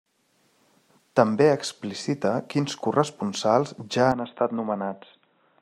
També explicita quins corresponsals ja han estat nomenats.